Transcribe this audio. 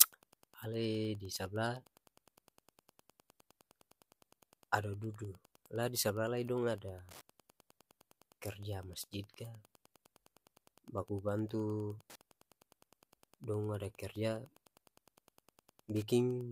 ale di sabla ada dudu lai disabla lai dong ada kerja masjid ka baku bantu dong ada kerja biking